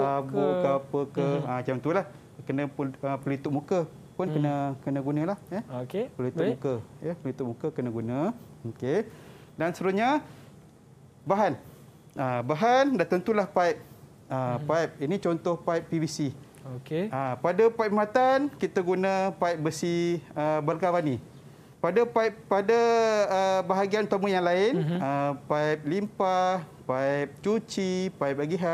Habuk ke, ke apa ke? Mm-hmm. Ah ha, macam itulah. Kena ah, pelitup muka pun kena mhm. kena guna lah ya. Okey. Pelitup muka ya, pelitup muka kena guna. Okey. Dan seterusnya bahan. Ah ha, bahan dah tentulah pipe. Ah ha, mm-hmm. pipe ini contoh pipe PVC. Okey. Ah ha, pada pipe matan kita guna pipe besi uh, ah, berkarbani pada pipe pada uh, bahagian tomo yang lain uh-huh. uh, pipe limpah pipe cuci pipe bagihan